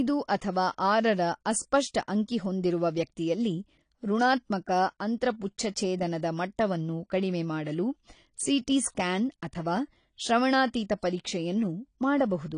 ಐದು ಅಥವಾ ಆರರ ಅಸ್ಪಷ್ಟ ಅಂಕಿ ಹೊಂದಿರುವ ವ್ಯಕ್ತಿಯಲ್ಲಿ, ಋಣಾತ್ಮಕ ಅಂತ್ರಪುಚ್ಛಛೇದನದ ಮಟ್ಟವನ್ನು ಕಡಿಮೆ ಮಾಡಲು ಸಿ.ಟಿ ಸ್ಕ್ಯಾನ್ ಅಥವಾ ಶ್ರವಣಾತೀತ ಪರೀಕ್ಷೆಯನ್ನು ಮಾಡಬಹುದು.